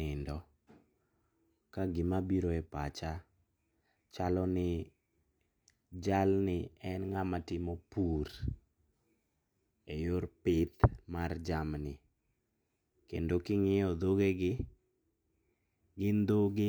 onindo. Ka gima biro e pacha, chalo ni, jalni en ng'ama timo pur e yor pith mar jamni. Kendo ka ing'iyo dhoge gi, gin dhoge